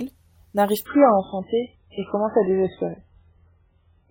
n'arrive plus à enfanter et commence à désespérer.